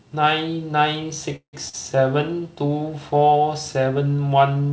nine nine six seven two four seven one